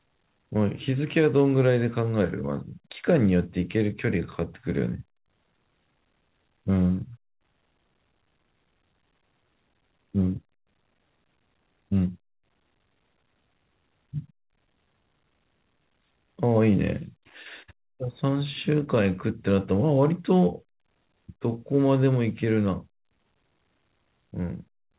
もう日付はどんぐらいで考えるまず。期間によって行ける距離が変わってくるよね。うん、うん、うん。ああ、いいね。3週間行くってなったら、まあ、割とどこまでも行けるな。うん。